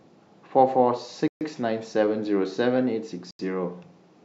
four four six nine seven Zero seven eight six Zero